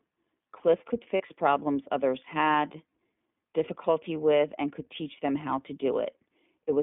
Cliff could fix problems others had difficulty with and could teach them how to do it. It